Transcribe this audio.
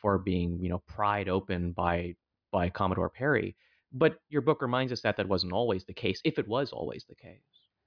before being, you know, pried open by by Commodore Perry. But your book reminds us that that wasn't always the case, if it was always the case.